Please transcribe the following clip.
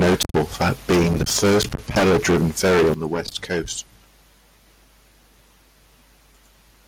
notable for having been the first propeller-driven ferry on the west coast.